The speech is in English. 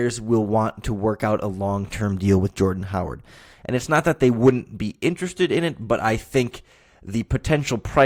will want to work out a long term deal with Jordan Howard. And it's not that they wouldn't be interested in it, but I think the potential price